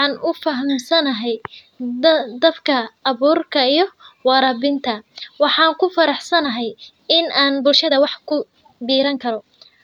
ufahasanahy dadka abuurka iyo waraabinta waxaan kufaraxsanahy in an bulshada wax kuberan karo.